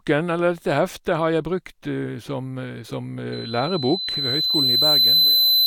boken eller Dette heftet har jeg brukt som som lærebok ved Høgskolen i Bergen, hvor jeg har